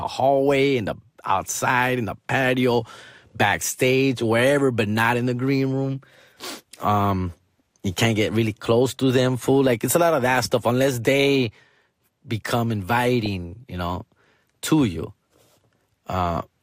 hallway, in the outside, in the patio, backstage, wherever, but not in the green room. Um, you can't get really close to them, fool. Like it's a lot of that stuff unless they become inviting, you know, to you. Uh,